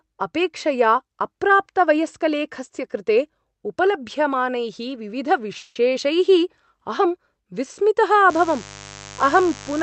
अपेक्षया अप्राप्तवयस्कलेखस्य कृते उपलभ्यमानैः विविधविशेषैः अहम् विस्मितः अभवम्, अहं पुनः